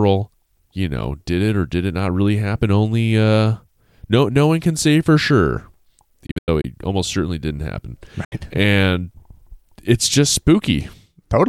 You know, did it or did it not really happen? Only, uh, no, no one can say for sure, even though it almost certainly didn't happen. Right. And it's just spooky. Totally.